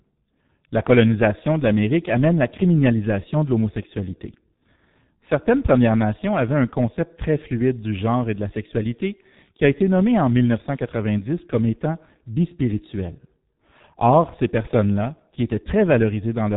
La colonisation de l'Amérique amène la criminalisation de l'homosexualité. Certaines Premières Nations avaient un concept très fluide du genre et de la sexualité qui a été nommé en 1990 comme étant bispirituel. Or, ces personnes-là, qui étaient très valorisées dans leur